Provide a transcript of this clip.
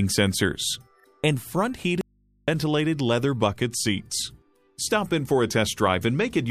sensors, and front heated ventilated leather bucket seats. Stop in for a test drive and make it